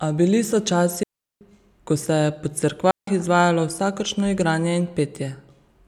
A bili so časi, ko se je po cerkvah izvajalo vsakršno igranje in petje.